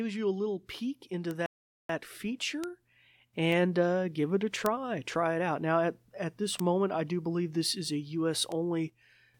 gives you a little peek into that feature and uh, give it a try. Try it out. Now, at, at this moment, I do believe this is a US only